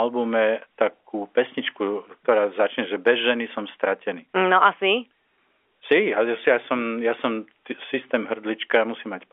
albume takú pesničku, ktorá začne, že bez ženy som stratený. No asi. Si, ja, ja som, ja som systém hrdlička, musí mať